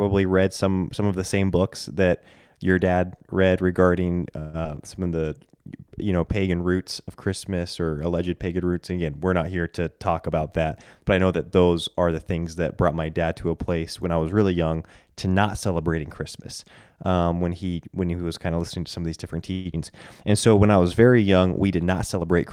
probably read some some of the same books that your dad read regarding uh, some of the you know pagan roots of christmas or alleged pagan roots again we're not here to talk about that but i know that those are the things that brought my dad to a place when i was really young to not celebrating christmas um, when he when he was kind of listening to some of these different teachings and so when i was very young we did not celebrate